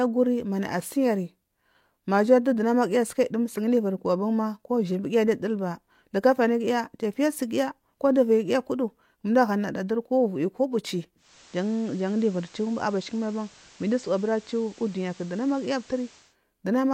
guri manuyu asinyan maja du dunama giya suka ayi sun giya iviri su ban ma shabigiya likafani giya ku mdu ahudana duri ku uviyi ku ubichi abashi kimiban min giyu usawa achu uduniya. Duna giya apturi dunama